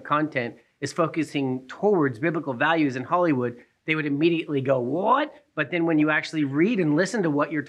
content is focusing towards biblical values in Hollywood, they would immediately go, What? But then when you actually read and listen to what you're